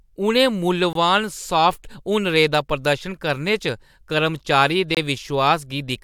उ'नें मुल्लवान सॉफ्ट हुनरें दा प्रदर्शन करने च कर्मचारी दे विश्वास गी